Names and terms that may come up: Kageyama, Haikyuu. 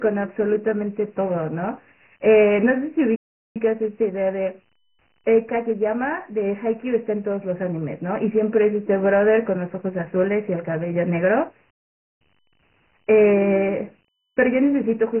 con absolutamente todo, ¿no? Eh, no sé si ubicas esta idea de. eh, Kageyama de Haikyuu está en todos los animes, ¿no? Y siempre es este brother con los ojos azules y el cabello negro. Eh, pero yo necesito justo